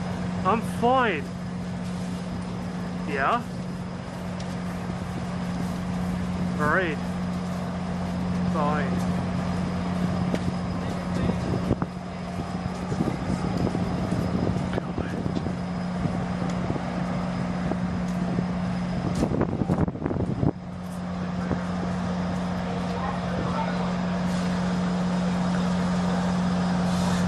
I'm fine. Yeah? Alright. Fine.